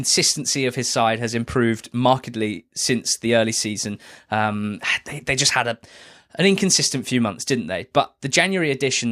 consistency of his side has improved markedly since the early season. Um, they, they just had a an inconsistent few months, didn't they? But the January additions